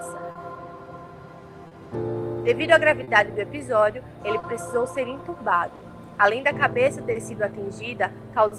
Devido à gravidade do episódio, ele precisou ser entubado. Além da cabeça ter sido atingida, causando